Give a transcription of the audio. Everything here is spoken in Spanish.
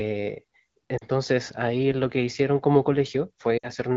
Eh, entonces ahí lo que hicieron como colegio fue hacer una